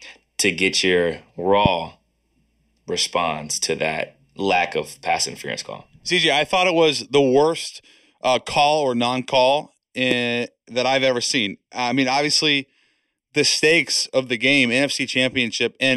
to get your raw response to that lack of pass interference call. CJ, I thought it was the worst uh, call or non-call that I've ever seen. I mean, obviously, the stakes of the game, NFC Championship, and